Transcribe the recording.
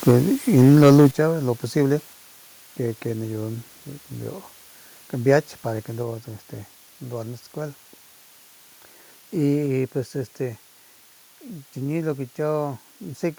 nain la lucha lo posible ke nayun biu kambiach ke ndu nduanat skuel y pues este chiñi lo que kiau nsikan